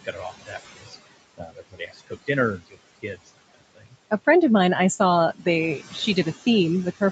cut, it, off that because um, everybody has to cook dinner, deal with the kids, that kind of thing. A friend of mine, I saw they she did a theme with her